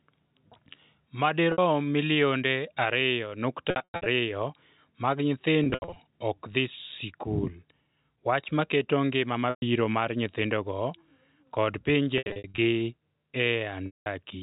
(ma dirom milionde ariyo nukta ariyo) mag nyithindo ok dhi sikul wach ma keto ngima mabiro mar nyithindogo kod pinje' gi e andaki